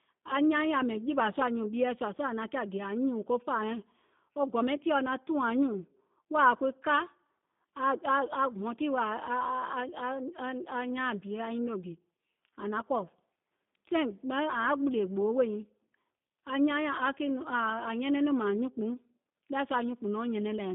aŋ nyaaŋ nyȧŋ yaȧ mɛ̀iŋ jìwȧ sùȧ nyùùŋ ɓieɛ̀ sùȧ sɔɔ̀ ȧŋ naŋ kiȧ gè aŋyùùŋ ko fȧȧ wɛɛ̀ŋ, wo gɔmɛntìɔ naŋ tùɔŋ anyùùŋ wèè a kui ka a huntì wèè a a a nyaaŋ nyȧŋ, ȧŋ naŋ kɔ̀, taìŋ mùnlȧŋ ȧŋ yaȧ ɓùlìè gboo weè nyiŋ, aŋ nyaaŋ nyȧŋ akì nɔŋ mȧȧŋ nyuùŋkpùuŋ, ɗɛwɛɛ̀ sɔa nyuùnkpùnɔ̀ɔŋ nyɛnɛŋ lɛ̀,